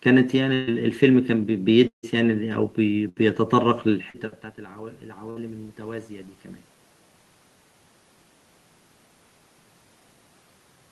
كانت يعني ال- الفيلم كان بي- بيدرس يعني أو بي- بيتطرق للحتة بتاعت العوا- العوالم المتوازية دي كمان